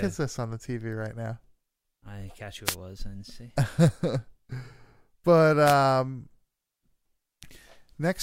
is this on the TV right now? I catch who it was and see. but um, next